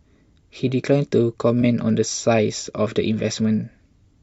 he declined to comment on the size of the investment